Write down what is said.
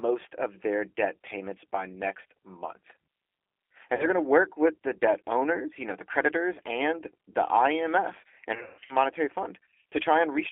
most of their debt payments by next month. And they're going to work with the debt owners, you know, the creditors and the IMF, International Monetary Fund, to try and